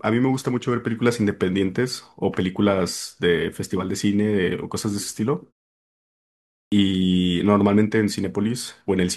a mí me gusta mucho ver películas independientes o películas de festival de cine de- o cosas de ese estilo. Y normalmente en Cinépolis o en el